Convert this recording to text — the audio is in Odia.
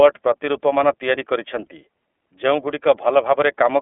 ପ୍ରତିରୂପମାନ ତିଆରି କରିଛନ୍ତି ଯେଉଁଗୁଡ଼ିକ ଭଲଭାବରେ କାମ